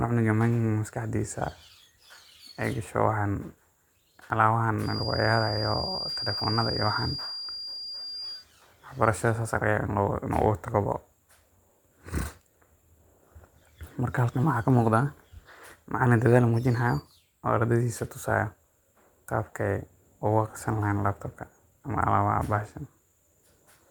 markaa cunuga maskaxdiisa ay gasho alaabahan lagu ciyaarayo — oo telefoonadan iyo waxaas — waxbarashadii saas ayaa laga yaabaa inuu ka tago. Marka, maxaa muuqda? Macallin dadaal muujinayo oo ardaydiisa tusaayo qaabka ay ugu akhrisan lahaayeen laptopka ama alaabaha anfacsa.